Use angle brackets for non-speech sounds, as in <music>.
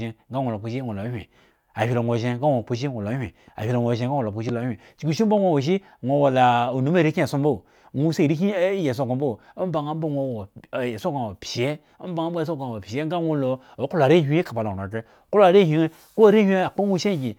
ozhen, nga la kposhi? Wo la ohyen, ahyle ŋwoozhen, nga ŋwo la kposhi? Ŋwo la ohyen, ahyle ŋwo ozhen nga la kposhi? Ŋwo la ohyen, ahyle ŋwo ozhen nga ŋwo la kposhi? Ŋwo la ohyen, chukushimbo ŋwo wo shi ŋwo wo la unumo arekyin eson mbo, ŋwo si arekyin <hesitation> iyi eson gŋo mbo, omba ŋha mbo ŋwo wo <unintelligible> eson gŋo awo pshye, omba ŋha mbo eson gŋo awo pshye nga ŋwo la oklo arehwin kaba loran oghre, klo arehwin, ko arehwin akpo ŋwo shi angyi